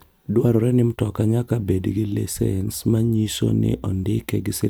Dwarore ni mtoka nyaka bed gi lisens manyio ni ondike gi